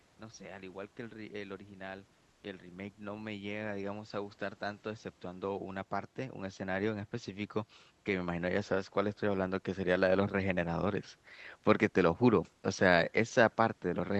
no sé, al igual que el, ri- el original, el remake no me llega, digamos, a gustar tanto, exceptuando una parte, un escenario en específico, que me imagino ya sabes cuál estoy hablando, que sería la de los regeneradores. Porque te lo juro, o sea, esa parte de los